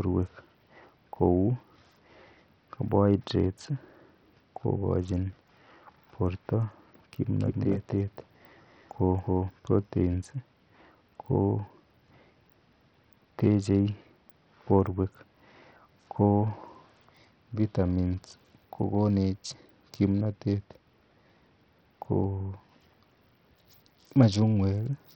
porwek. Kou carbohidrates kokachin porta kimnatet, ko proteins ko techei porta. Ki vitamins ko konech kimnatet. Ko machungwek